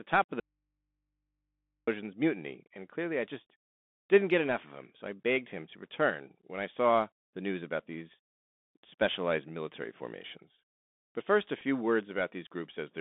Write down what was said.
the top of the Prigozhin's mutiny, and clearly I just didn't get enough of him, so I begged him to return when I saw the news about these specialized military formations. But first, a few words about these groups as they're